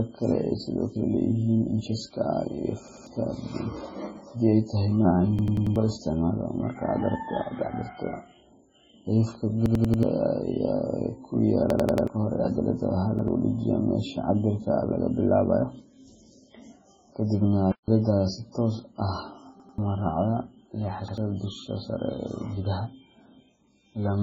kale ay sidoo kale leeyihiin incheska iyo feetka haddii ay tahay nooca Ingiriisiga loo isticmaalo. Marka aad rabto in aad cabbirto, cidhifka birta ah ee ku yaalla afka hore ee cajaladda ayaa lagu dhajinayaa meesha cabbirka laga bilaabayo, kadibna cajaladda ayaa si toos ah ama raacda leexashada dusha sare loogu jiidayaa ilaa